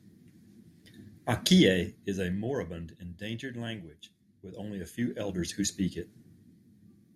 Akie is a moribund endangered language, with only a few elders who speak it.